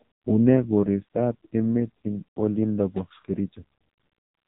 Unee koristob emet eng olindo bo kericho